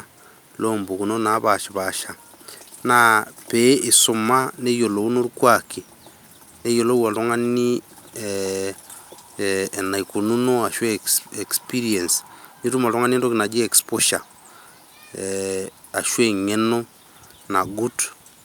loo pukumot napisipasha, naa eisuma neyiolouno irkuaki neyiolou oltungani eee enaikununo ashu experience nitum oltungani etoki naji exposier Eeh ashu engeno nagut